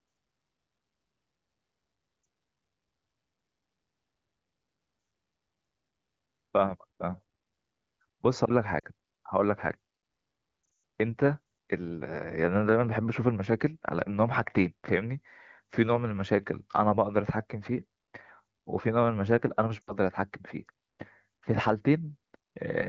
فاهمك فاهم بص هقول لك حاجه هقول لك حاجه انت ال... يعني انا دايما بحب اشوف المشاكل على انهم حاجتين فاهمني في نوع من المشاكل انا بقدر اتحكم فيه وفي نوع من المشاكل انا مش بقدر اتحكم فيه في الحالتين آه،